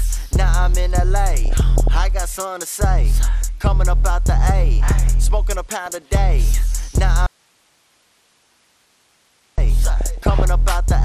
Now I'm in LA. I got something to say. Coming up out the A, smoking a pound a day. Now say. Coming up out the